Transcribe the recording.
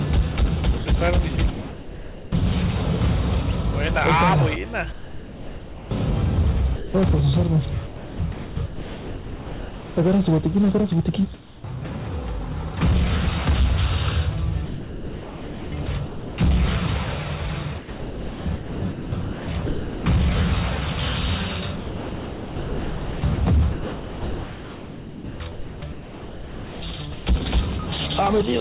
Dispara un misil. Buena, ah, buena. Todos con sus armas. agarra su botiquín, agarra su botiquín. اعمل ايه؟